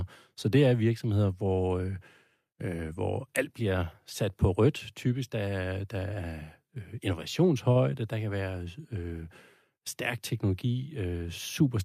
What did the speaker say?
Så det er virksomheder, hvor øh, øh, hvor alt bliver sat på rødt. Typisk der, der er øh, innovationshøjde, der kan være øh, stærk teknologi, øh, super